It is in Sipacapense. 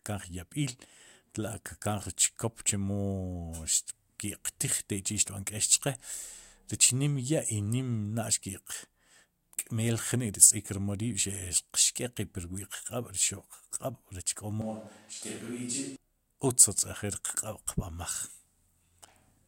yab'iil tla'kkaanj ri chkop chumoo xki'qtij tekchi'xtb'an k'eex chqe rech nim ya' i nim na'l xkiq k'meel jnik'ri sii kir mool riib' xe'qxk'eq i pirwi'qq'aab' xo'qq'aab' rech k'omo xtiq b'iij k'chi'utz rch'ajik riq q'aab'qb'anmaj.